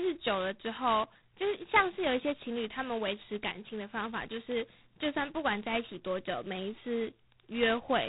是久了之后，就是像是有一些情侣，他们维持感情的方法就是，就算不管在一起多久，每一次约会